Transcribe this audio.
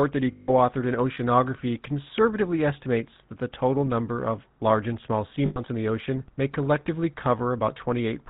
that he authored in oceanography conservatively estimates that the total number of large and small seamounts in the ocean may collectively cover about 28.8